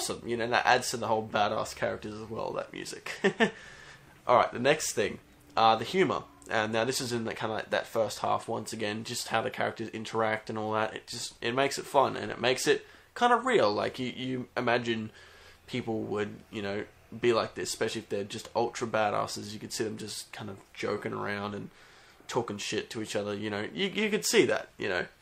awesome. You know, and that adds to the whole badass characters as well. That music. All right, the next thing, uh, the humor. And now this is in that kind of like that first half once again, just how the characters interact and all that. It just it makes it fun and it makes it kind of real. Like you you imagine people would you know be like this, especially if they're just ultra badasses. You could see them just kind of joking around and talking shit to each other. You know, you you could see that. You know.